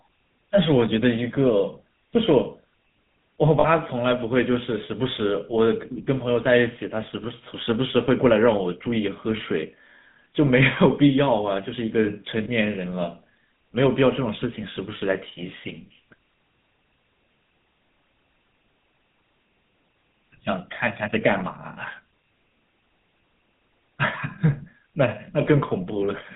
但是我觉得一个就是我，我爸从来不会就是时不时我跟跟朋友在一起，他时不时时不时会过来让我注意喝水，就没有必要啊，就是一个成年人了，没有必要这种事情时不时来提醒，想看看在干嘛，那那更恐怖了。